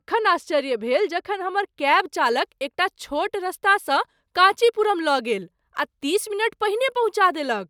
तखन आश्चर्य भेल जखन हमर कैब चालक एकटा छोट रस्तासँ काँचीपुरम लऽ गेल आ तीस मिनट पहिने पहुँचा देलक!